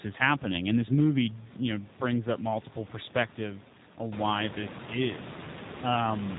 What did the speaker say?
is happening. And this movie you know brings up multiple perspectives on why this is. Um,